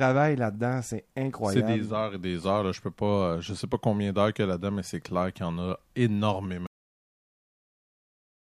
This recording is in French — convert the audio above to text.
travail là-dedans, c'est incroyable. C'est des heures et des heures, je peux pas, je sais pas combien d'heures que là-dedans, mais c'est clair qu'il y en a énormément.